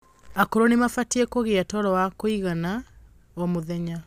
akũrũ nimabatie kugia toro w akuigana o mũthenya